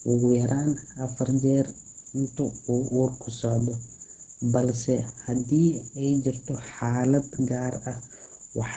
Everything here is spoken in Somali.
ugu yaraan afar jeer, waxa